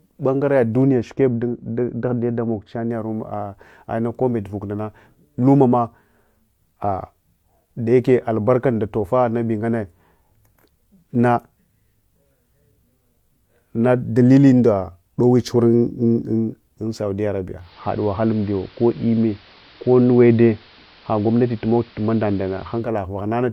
bangare dunya shukeb dun daghdiya damog sha’ anya ruma ah’ ah inana kombet vukunana lumama ah’ dayake albarkanda tofa annebi nganne nana daluunda dowi chuguurun un un saudiya arabiya had wahala umaiyawo ko lmme konnuwe dai ha gomnati tumog mandang nda hankalagh vahanana